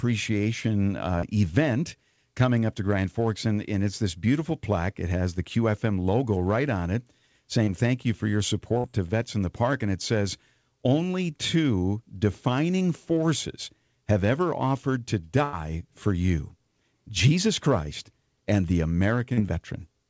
Appreciation uh, event coming up to Grand Forks. And, and it's this beautiful plaque. It has the QFM logo right on it saying, Thank you for your support to Vets in the Park. And it says, Only two defining forces have ever offered to die for you Jesus Christ and the American veteran.